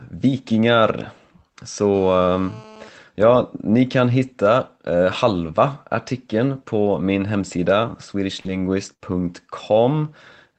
vikingar. Så ehm, ja, ni kan hitta eh, halva artikeln på min hemsida swedishlinguist.com